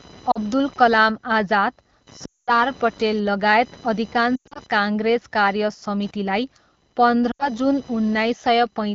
अब्दुल कलाम आजाद, सरदार पटेललगायत अधिकांश काङ्ग्रेस कार्यसमितिलाई पन्ध्र जुन उन्नाइस सय